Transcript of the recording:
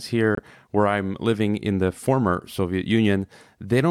here where I'm living in the former Soviet Union, they don't